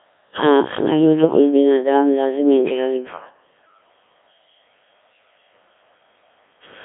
Majiutu kuli binadamu lazime ngehalipu.